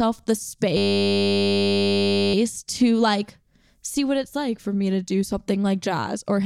the space to like see what it's like for me to do something like jazz or